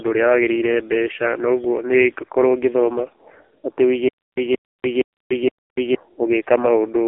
ũria wagĩrĩire mbeca noguo niĩ ngĩkorwo ngĩthoma atĩ ũigĩrĩrĩki gũĩka maũndũ